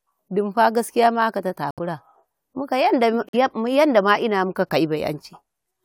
dimfa gaskiya ma'akata takura, muka yadata ma'ina mukakaiba,